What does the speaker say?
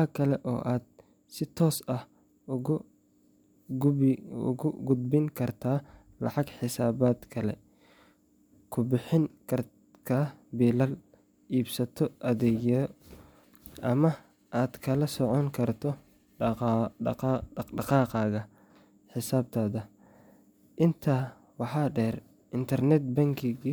kale oo aad si toos ah ugu gudbin kartaa lacag xisaabaad kale, ku bixin kartaa biilal, iibsato adeegyo, ama aad kala socon karto dhaqdhaqaaqa xisaabtaada. Intaa waxaa dheer, Internet Banking